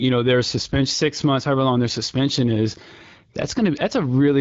you know, their suspension, six months, however long their suspension is, that's gonna that's a really